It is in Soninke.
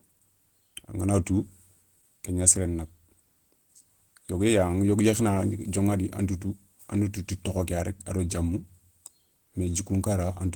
angana tou ké gna siréni nak, yogo yéyi aηa yogo yékhini dioηadi anta tou a na tou ti tokho ké ya rek a do diamou mais djikoun kara anta